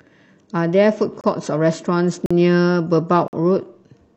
are there food courts or restaurants near Merbau Road